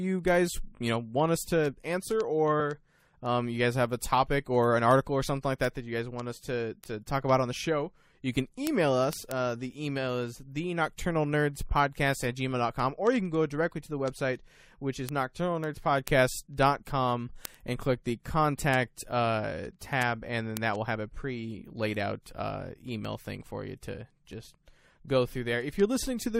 you guys you know want us to answer, or um, you guys have a topic or an article or something like that that you guys want us to to talk about on the show, you can email us. Uh, the email is the nocturnal nerds podcast at gmail.com, or you can go directly to the website, which is nocturnal nerds podcast.com, and click the contact uh, tab, and then that will have a pre laid out uh, email thing for you to just go through there. If you're listening to the